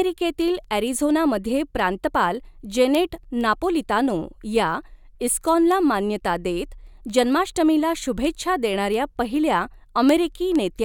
अमेरिकेतील अॅरिझोनामध्ये प्रांतपाल जेनेट नापोलितानो या, इस्काॅनला मान्यता देत जन्माष्टमीला शुभेच्छा देणाऱ्या पहिल्या अमेरिकी नेत्या